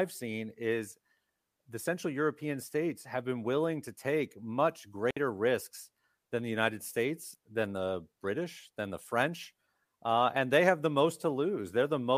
seen, is the Central European states have been willing to take much greater risks than the United States, than the British, than the French. Uh, and they have the most to lose. They're the most